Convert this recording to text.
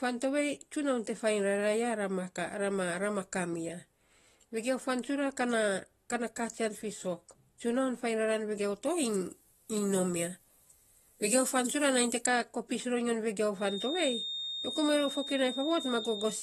fan tovei, tsunaun fainy rara ya rama ka, rama rama ka miya. Vegiau fan tsura ka ra ka ra katsian fiisok, tsunaun fainy raran vegiau to iny iny nom ya. Vegiau fa tsura, nainy te ka kopis ronyo vegiau fan tovei, nyo komainy rou fokinai faavot ma gogosias